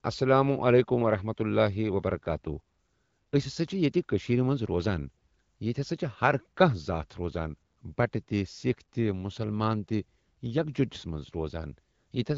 السلام عليكم ورحمة الله وبركاته أسۍ ہسا چھِ ییٚتہِ کٔشیٖرِ منٛز روزان ییٚتہِ ہسا چھِ ہر کانٛہہ ذات روزان بٹہٕ تہِ سِکھ تہِ مسلمان تہِ یِکھ جوتس منٛز روزان ییٚتہِ